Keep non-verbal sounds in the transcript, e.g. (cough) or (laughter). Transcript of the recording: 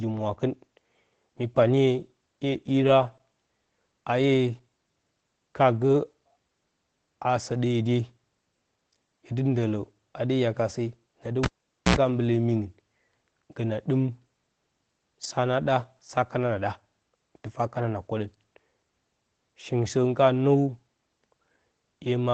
gi mwakɨn mii kpa nye ‘ye ira, a hye ka gəə a səɗə yedye (hesitation) nadɨ ndələ a dɨ yaa ka se, nadɨ sɨka mbale mɨngɨn, gə na ɗim sa na ɗa, sa kana naɗə, tɨfa kana na kwəɗən shingɨn sə hɨn kana nəw hye ma